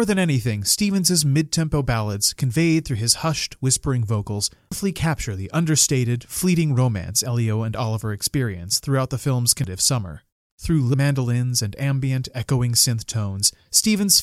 than anything, Stevens's mid-tempo ballads, conveyed through his hushed, whispering vocals, beautifully capture the understated, fleeting romance Elio and Oliver experience throughout the film's contemplative summer. Through lilting mandolins and ambient, echoing synth tones, Stevens